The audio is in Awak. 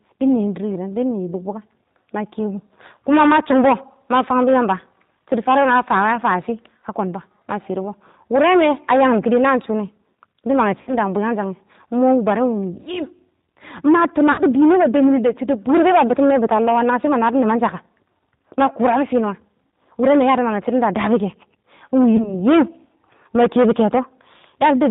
dɪ nɪn dʊr yɪlɪm dɪ nɪ bukbuka ma kɔbu kuma ma chungbs ma fabghɔ yamba shidɔ bare wini a fawe a fan a fɪ ma furbɔ. wureme a yaaghin kiɔlinaan shuʊnɛ dɪ mange da bwiyangsang ingmo bare mɪ fankuwɪ ma dɪ nɛng ba deb mini deb shɪdo bwirrbe ba bets mini bits a lɔ be ma nwada nemansok ma kurabɔ finuwa wareme yadi mang shɪdo da a dabɔ kɛ ingwilɔ mɪ yum ma kebu kɛtɔ yadi debi